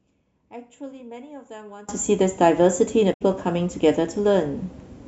actually many of them want to see this diversity in the people coming together to learn